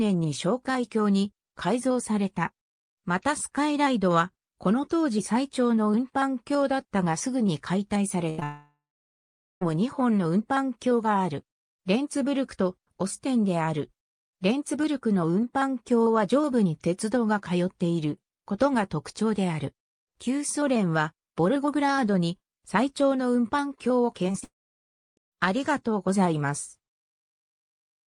年に紹介橋に改造された。またスカイライドは、この当時最長の運搬橋だったがすぐに解体された。も2本の運搬橋がある。レンツブルクとオステンである。レンツブルクの運搬橋は上部に鉄道が通っていることが特徴である。旧ソ連はボルゴグラードに最長の運搬橋を建設ありがとうございます。